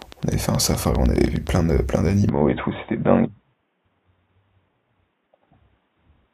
On avait fait un safari, on avait vu plein de, plein d'animaux et tout, c'était dingue.